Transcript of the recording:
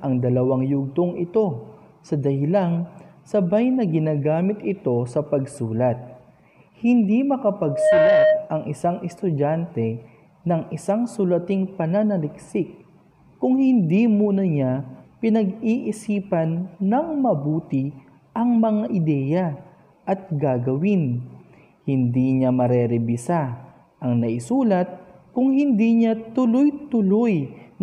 ang dalawang yugtong ito sa dahilang sabay na ginagamit ito sa pagsulat. Hindi makapagsulat ang isang estudyante ng isang sulating pananaliksik kung hindi muna niya pinag-iisipan ng mabuti ang mga ideya at gagawin. Hindi niya marerebisa ang naisulat kung hindi niya tuloy-tuloy